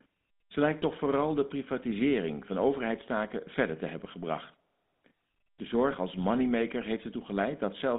Ze lijkt toch vooral de privatisering van overheidstaken verder te hebben gebracht. De zorg als moneymaker heeft ertoe geleid dat zelfs